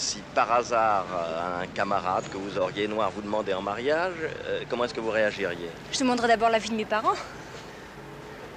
si par hasard euh, un camarade que vous auriez noir vous demandait en mariage, euh, comment est-ce que vous réagiriez Je demanderais d'abord l'avis de mes parents.